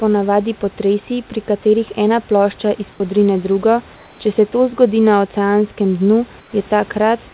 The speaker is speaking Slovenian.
ponavadi potresi, pri katerih ena plošča izpodrine drugo, če se to zgodi na oceanskem dnu, je takrat